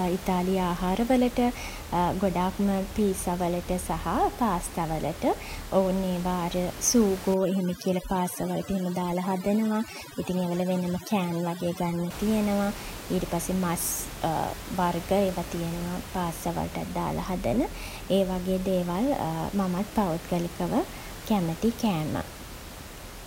ඉතාලි ආහාර වලට. ගොඩක්ම පීසා වලට සහ පාස්තා වලට. ඔවුන් ඒවා අර සූගෝ එහෙම කියල පාස්තා වලට එහෙම දාල හදනවා. ඉතින් ඒ වල වෙනම කෑන් වගේ ගන්න තියෙනවා. ඊට පස්සේ මස් වර්ග ඒවා තියෙනවා පාස්තා වලටත් දාල හදන. ඒ වගේ දේවල් මමත් පෞද්ගලිකව කැමති කෑම.